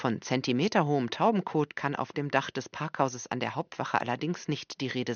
Von zentimeterhohem Taubenkot kann auf dem Dach des Parkhauses an der Hauptwache allerdings nicht die Rede